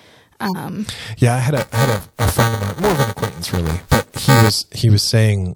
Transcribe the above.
Um, yeah, I had a I had a, a, friend of mine, more of an acquaintance really, but he was he was saying